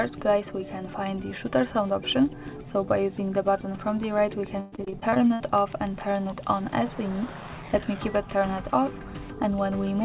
place we can find the shooter sound option, so by using the button from the right we can easily turn it off and turn it on as we need. Let me keep it turned off and when we